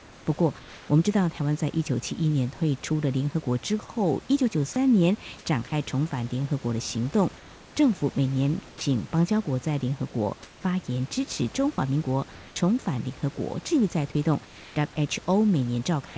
不过，我们知道，台湾在一九七一年退出了联合国之后，一九九三年展开重返联合国的行动。政府每年请邦交国在联合国发言支持中华民国重返联合国，至于在推动 WHO 每年召开